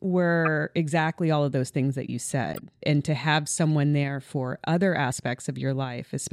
were exactly all of those things that you said and to have someone there for other aspects of your life